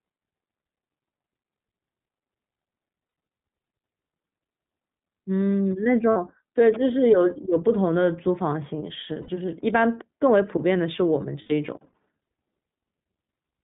嗯，那种对，就是有有不同的租房形式，就是一般更为普遍的是我们这一种。